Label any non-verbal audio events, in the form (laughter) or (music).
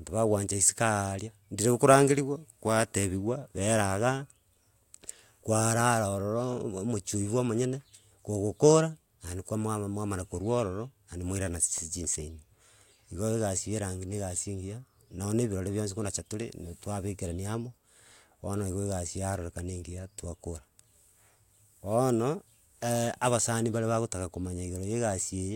bagwancha isiko ariaaaa, ndire okorangeriwa kwatebiwa bera igaa, kwarara ororo, omo omochio oywo bwa omonyene, kogokora, naende kwamuama mwana korwa ororo, naende mwairana ase chinse chinseino. Igo egasi ya erangi na egasi engiya, noone ebiroro bionsi konacha tore na twabekerani amo, bono igo egasi yarorekana engiya twakora. Bono, (hesitation) abasani mbare bagotaka komanya igoro ya egasi eye